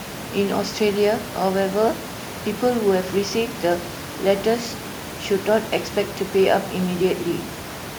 in Australia however people who have received the letters should not expect to pay up immediately